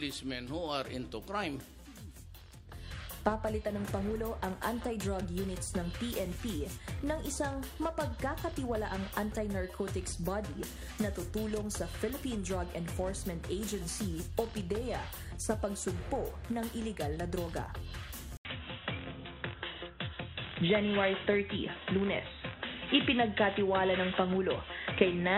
policemen who are into crime. Papalitan ng Pangulo ang anti-drug units ng PNP ng isang mapagkakatiwalaang anti-narcotics body na tutulong sa Philippine Drug Enforcement Agency o PIDEA sa pagsugpo ng ilegal na droga. January 30, Lunes ipinagkatiwala ng Pangulo kay